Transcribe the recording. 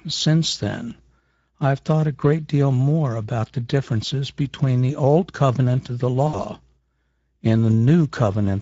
since then, I have thought a great deal more about the differences between the Old Covenant of the Law and the New Covenant